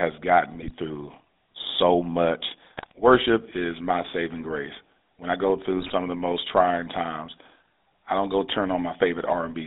has gotten me through so much. Worship is my saving grace. When I go through some of the most trying times, I don't go turn on my favorite R&B